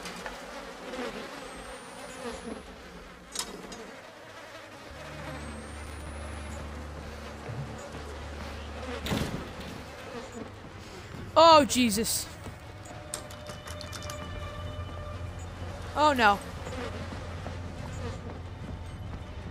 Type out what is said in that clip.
Jesus. Oh, no.